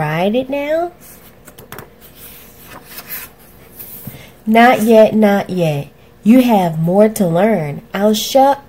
ride it now? Not yet, not yet. You have more to learn. I'll show